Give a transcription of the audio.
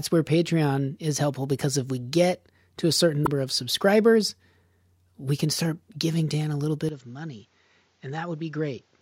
where Patreon is helpful because if we get to a certain number of subscribers, we can start giving Dan a little bit of money. And that would be great